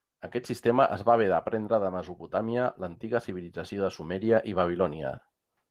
Aquest sistema es va haver de prendre de Mesopotàmia, l'antiga civilització de Sumèria i Babilònia.